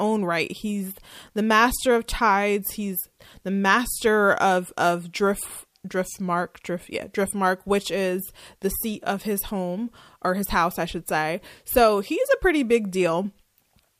own right. He's the master of tides, he's the master of, of drift driftmark drift yeah driftmark which is the seat of his home or his house i should say so he's a pretty big deal